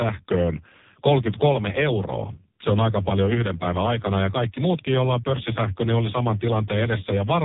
sähköön 33 euroa. Se on aika paljon yhden päivän aikana ja kaikki muutkin, joilla on pörssisähkö, niin oli saman tilanteen edessä ja